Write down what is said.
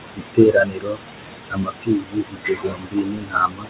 Iteraniro amapfizi igihumbi n intama